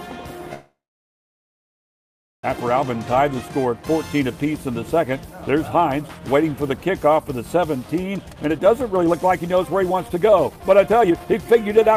After Alvin tied the score at 14 apiece in the second, there's Hines waiting for the kickoff for the 17 and it doesn't really look like he knows where he wants to go. But I tell you, he figured it out